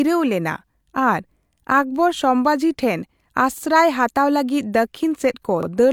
ᱦᱤᱨᱟᱣᱞᱮᱱᱟ ᱟᱨ ᱟᱠᱵᱚᱨ ᱥᱚᱢᱵᱷᱟᱡᱤ ᱴᱷᱮᱱ ᱟᱥᱨᱟᱭ ᱦᱟᱛᱟᱣ ᱞᱟᱹᱜᱤᱛ ᱫᱟᱠᱠᱷᱤᱱ ᱥᱮᱪ ᱠᱚ ᱫᱟᱹᱲ